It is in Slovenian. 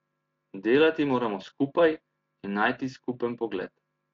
Delati moramo skupaj in najti skupen pogled.